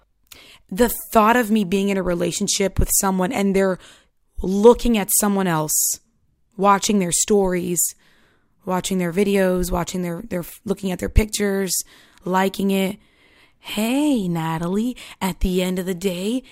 the thought of me being in a relationship with someone and they're looking at someone else, watching their stories, watching their videos, watching their, their looking at their pictures, liking it. Hey, Natalie, at the end of the day,